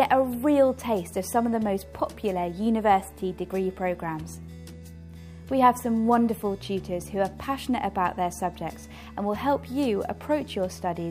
get a real taste of some of the most popular university degree programmes. We have some wonderful tutors who are passionate about their subjects and will help you approach your studies